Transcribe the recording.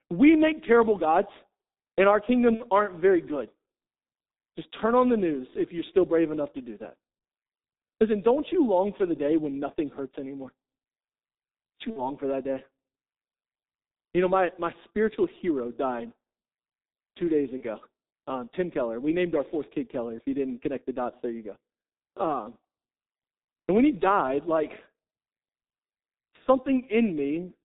we make terrible gods, and our kingdoms aren't very good. Just turn on the news if you're still brave enough to do that. Listen, don't you long for the day when nothing hurts anymore? Don't long for that day? You know, my, my spiritual hero died two days ago. Uh, Tim Keller. We named our fourth kid Keller. If you didn't connect the dots, there you go. Um, and when he died, like something in me